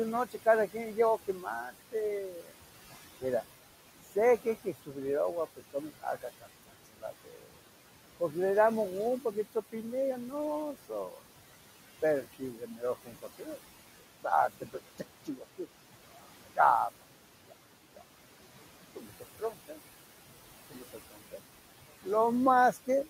inochi cada quien yo quimate ira, sequiquisohfriroua petzomeh acatzahtzalales porque tlen amo nompa quitzopinia noso, pero tlen mero ompa ihqui, sa tepitzin quichia quin ah, ya cah, ya cah, ya cah somo trohtronticah, somo trohtronticah, lo masque